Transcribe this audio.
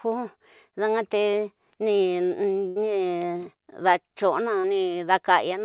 danga tenda datyona datsoyona